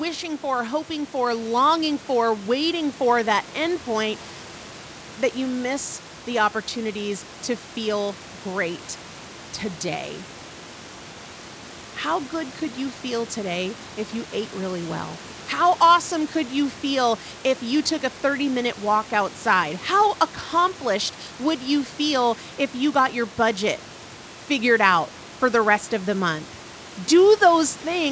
wishing for, hoping for, longing for, waiting for that endpoint that you miss the opportunities to feel great today. How good could you feel today if you ate really well? How awesome could you feel if you took a 30 minute walk outside? How accomplished would you feel if you got your budget figured out for the rest of the month? Do those things